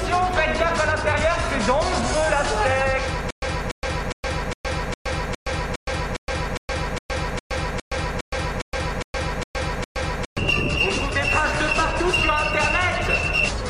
Nombreux de Vous trouvez de partout sur Internet